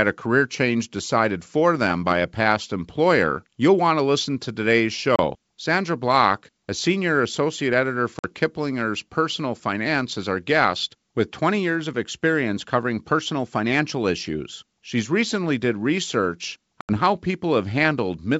a career change decided for them by a past employer, you'll want to listen to today's show. Sandra Block, a senior associate editor for Kiplinger's Personal Finance, is our guest with 20 years of experience covering personal financial issues. She's recently did research how people have handled